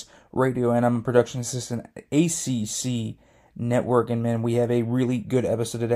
Radio, and I'm a production assistant at ACC Network. And man, we have a really good episode